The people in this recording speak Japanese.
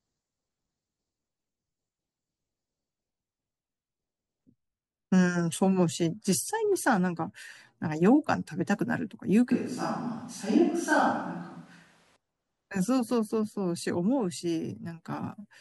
うん、そう思うし、実際にさ、なんか、なんか羊羹食べたくなるとか言うけどさ、まあ、最悪さ、なんか、そうそうそうそうし、思うし、なんか、